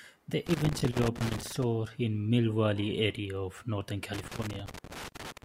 They eventually opened a store in the Mill Valley area of Northern California.